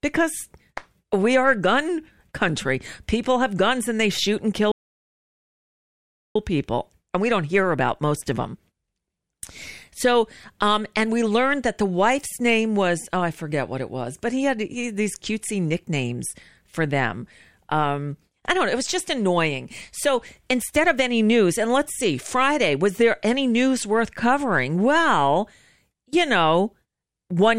because we are a gun country. People have guns and they shoot and kill people, and we don't hear about most of them. So, um, and we learned that the wife's name was, oh, I forget what it was, but he had, he had these cutesy nicknames for them. Um, I don't know. It was just annoying. So instead of any news, and let's see, Friday, was there any news worth covering? Well, you know, one